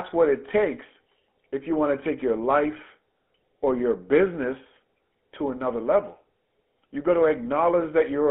what it takes if you want to take your life or your business to another level. You got to acknowledge that you're